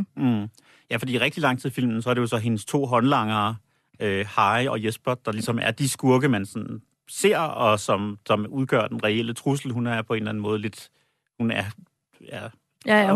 Mm. Ja, fordi i rigtig lang tid i filmen, så er det jo så hendes to håndlangere, øh, Harry og Jesper, der ligesom er de skurke, man sådan ser, og som, som udgør den reelle trussel. Hun er på en eller anden måde lidt... Hun er, er ja, ja,